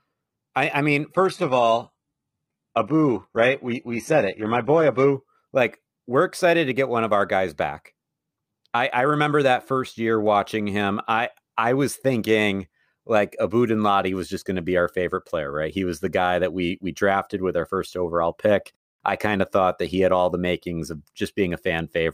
I I mean, first of all, Abu, right? We we said it. You're my boy, Abu. Like we're excited to get one of our guys back. I I remember that first year watching him. I I was thinking like Abu Ladi was just going to be our favorite player, right? He was the guy that we we drafted with our first overall pick. I kind of thought that he had all the makings of just being a fan